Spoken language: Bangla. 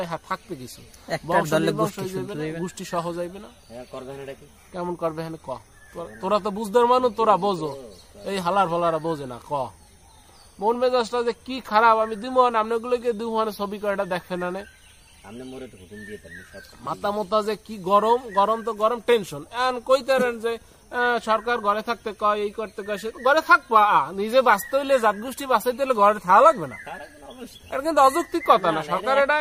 হ্যাঁ থাকবে কিছু গোষ্ঠী সহ যাইবে না হ্যাঁ, কেমন করবে হ্যাঁ ক তোরা তো বুঝদার মানুষ তোরা বোঝো এই হালার ভোলারা বোঝে না ক মন মেজাজটা যে কি খারাপ আমি আপনি গিয়ে আপনাগুলোকে দিমনে ছবি কয়টা দেখেন না মাতা মতা যে কি গরম গরম তো গরম টেনশন এখন কইতারেন যে সরকার ঘরে থাকতে কয় এই করতে কয় সে ঘরে থাকবা নিজে বাঁচতে হইলে জাত গোষ্ঠী বাঁচাইতে হলে ঘরে থাকা লাগবে না এটা কিন্তু অযৌক্তিক কথা না সরকার এটা